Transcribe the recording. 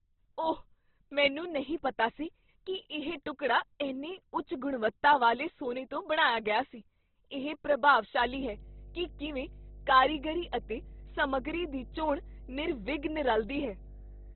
ਓਹ, ਮੈਨੂੰ ਨਹੀਂ ਪਤਾ ਸੀ ਕੀ ਇਹ ਟੁਕੜਾ ਇੰਨੇ ਉੱਚ ਗੁਣਵੱਤਾ ਵਾਲੇ ਸੋਨੇ ਤੋਂ ਬਣਾਇਆ ਗਿਆ ਸੀ। ਇਹ ਪ੍ਰਭਾਵਸ਼ਾਲੀ ਹੈ ਕੀ ਕਿਵੇਂ ਕਾਰੀਗਰੀ ਅਤੇ ਸਮੱਗਰੀ ਦੀ ਚੋਣ ਨਿਰਵਿਘਨ ਰਲਦੀ ਹੈ।